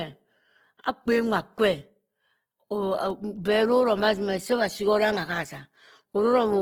akpen nwa kweh, beh roroh maa except asii horangha azah. Ororoh maa